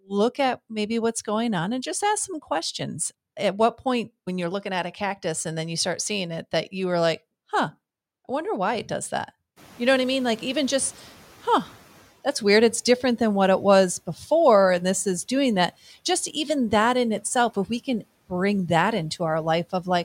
look at maybe what's going on and just ask some questions at what point when you're looking at a cactus and then you start seeing it that you were like, huh, I wonder why it does that? You know what I mean? Like even just, huh, that's weird. It's different than what it was before. And this is doing that. Just even that in itself, if we can bring that into our life of like,